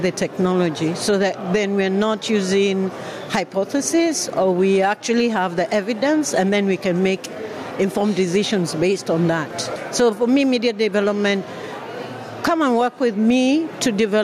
the technology so that then we're not using hypotheses or we actually have the evidence and then we can make informed decisions based on that. So for me, media development, come and work with me to develop